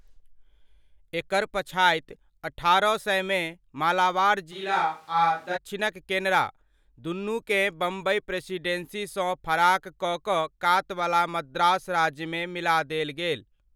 एकर पछाति, अठारह सयमे, मालाबार जिला आ दक्षिणक केनरा, दुनुकेँ बम्बइ प्रेसिडेन्सीसँ फराक कऽ कऽ कातवला मद्रास राज्यमे मिला देल गेल।